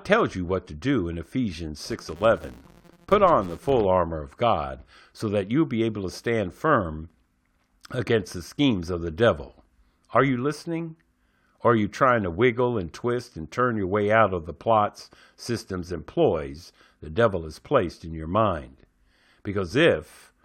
tells you what to do in Ephesians 6:11. Put on the full armor of God so that you'll be able to stand firm against the schemes of the devil. Are you listening? Or are you trying to wiggle and twist and turn your way out of the plots, systems, and ploys the devil has placed in your mind? Because if